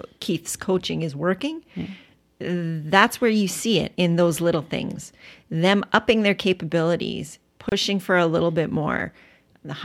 Keefe's coaching is working, yeah. that's where you see it in those little things them upping their capabilities, pushing for a little bit more. The